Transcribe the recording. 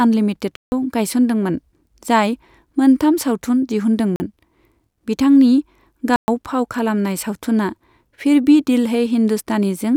आनलिमिटेडखौ गायसनदोंमोन, जाय मोनथाम सावथुन दिहुनदोंमोन, बिथांनि गाव फाव खालामनाय सावथुना 'फिर भी दिल है हिंदुस्तानी'जों